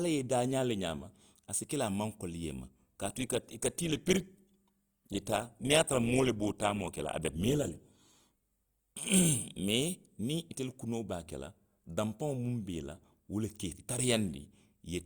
ye i daa ňaa le ňaama, a si ke le a maŋ koleyaa i ma. Kaatu i ka, i ka tii le pripu, i ye taa, niŋ ye a tara moo le be wo taamoo ke la. a be mee la le. Mee. niŋ itelu kunoo be a ke la. danpaŋolu muŋ be i la. wo le ka i tariyaandi. I ye